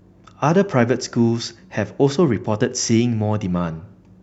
other private schools have also reported seeing more demand